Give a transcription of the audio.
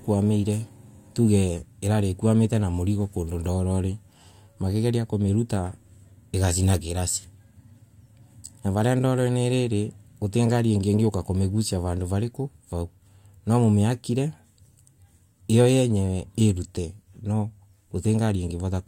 akwamaire irari ikwate na murigo kondo ndorori makigoria kamaruta igacina kirasi nav aria ndoroinay iray guti ngari ingika kumiruta vandu variku vau, na momiakireye yenyewe irute na ngari ingirota